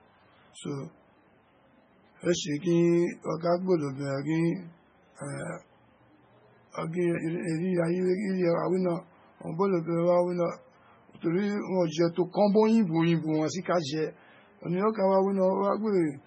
so ee tse gin o kgba gba olobiren gin ina ire yiwe gidife ma wino owun biri olobiren wa wono teri oje ti o kon biri oyinbu oyinbu owun aghan si ka je onoye okan wa wino o wa